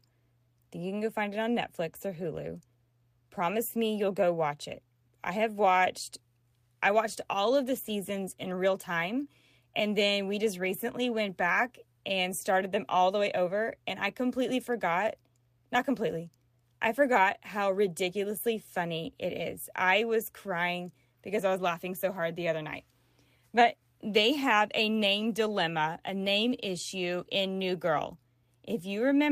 think you can go find it on Netflix or Hulu. Promise me you'll go watch it. I have watched I watched all of the seasons in real time and then we just recently went back and started them all the way over and I completely forgot, not completely. I forgot how ridiculously funny it is. I was crying because I was laughing so hard the other night. But they have a name dilemma, a name issue in New Girl. If you